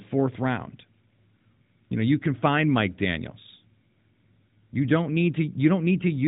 fourth round. You know, you can find Mike Daniels. You don't need to you don't need to